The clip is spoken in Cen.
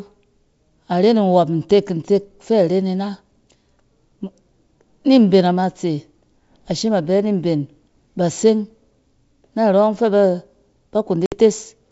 aren nwͻp ntek, fɛ ren ina. Ni mben amatse, ashim a bɛ ni mben nbaseng narͻ ͻng fɛ ba-ba kin di tes